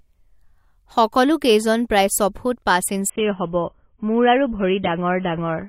সকলোকেইজন প্ৰায় ছফুট পাঁচ ইঞ্চিৰ হব মূৰ আৰু ভৰি ডাঙৰ ডাঙৰ